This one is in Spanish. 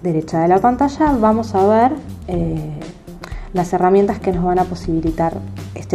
derecha de la pantalla vamos a ver eh, las herramientas que nos van a posibilitar este